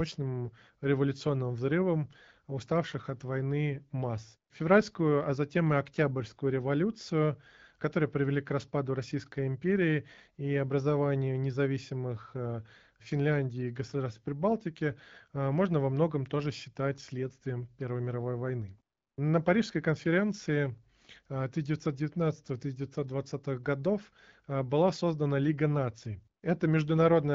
мощным революционным взрывом уставших от войны масс. Февральскую, а затем и Октябрьскую революцию – которые привели к распаду Российской империи и образованию независимых э, Финляндии и государств Прибалтики, э, можно во многом тоже считать следствием Первой мировой войны. На Парижской конференции 1919-1920-х э, годов была создана Лига наций. Эта международная